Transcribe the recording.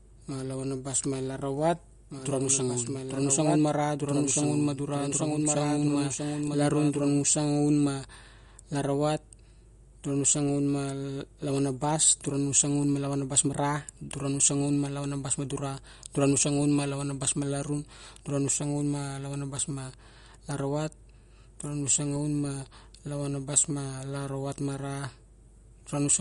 ma lavanabas ma laravat dura nu sangaun dura nu sangaun ma ra dura nu sangaun ma dura dura nu sangaun ma larun dura nu sangaun ma laravat dura nu sangaun ma lavanabas dura nu sangaun ma lavanavbas ma ra dura nu sangaun ma lavanavbas mas dura, dura nu sangaun ma lavanabas ma larun dura nu sangaun ma lavanabas ma laravat dura nu sangaun ma lavanabas ma laravat ma ra dura nu